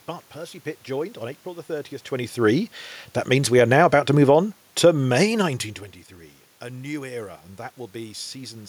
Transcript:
But Percy Pitt joined on April the 30th, 23. That means we are now about to move on to May 1923, a new era, and that will be season